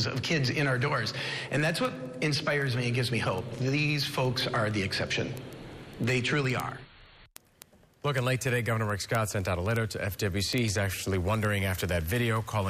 of kids in our doors. And that's what inspires me and gives me hope. These folks are the exception. They truly are. Looking late today, Governor Rick Scott sent out a letter to FWC. He's actually wondering after that video, calling